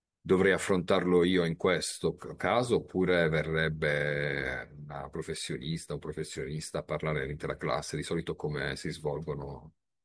dovrei affrontarlo io in questo c- caso oppure verrebbe eh, una professionista o un professionista a parlare all'intera classe, di solito come si svolgono